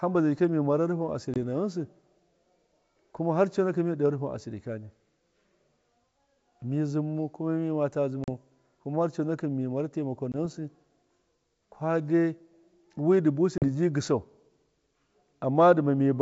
Hamba zai jika mi mara rufin asirina ghɨnsɨ kuma har conakɨn miɗo rufin asirikani mi zɨmmau kuma mi ma ta zɨmzu kumz har conakɨn mi mara taimako na ghɨnsɨ kwade wi dɨ busɨ dɨbi gɨsau ama dɨma mi